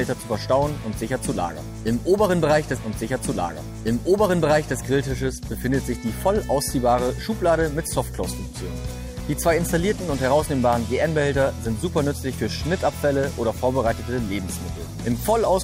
Behälter zu verstauen und sicher zu lagern. Im oberen Bereich des Grilltisches befindet sich die voll ausziehbare Schublade mit Softclose-Funktion. Die zwei installierten und herausnehmbaren GN-Behälter sind super nützlich für Schnittabfälle oder vorbereitete Lebensmittel. Im voll